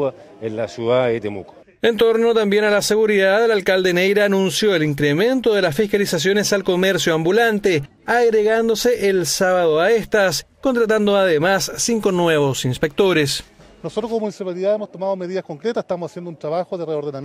en la ciudad de Temuco. En torno también a la seguridad, el alcalde Neira anunció el incremento de las fiscalizaciones al comercio ambulante, agregándose el sábado a estas, contratando además cinco nuevos inspectores. Nosotros como municipalidad hemos tomado medidas concretas, estamos haciendo un trabajo de reordenamiento